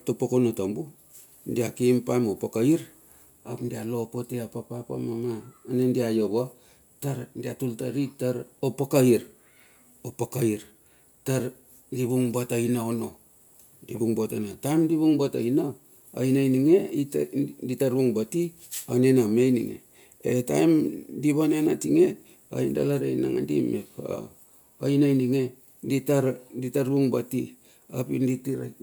topokona tambu. Dia kim pa mo paka ir. Ap dia lo pote a pap ap amama ani dia lova tar dia tul tar opakair. Opakair tar di vung bat aina ono. Di vung bat aina taem divung bat aina. Aina ninge ditar vung bat ani ni na me ninge di vanvan atinge. Ai dala rei langadi mep aina ininge. Ditar vung bati da